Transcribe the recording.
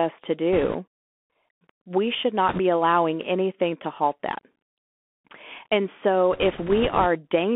us to do, we should not be allowing anything to halt that. And so, if we are